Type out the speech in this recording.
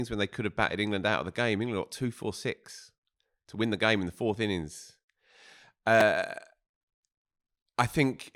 when they could have batted England out of the game. England got two four six to win the game in the fourth innings. Uh, I think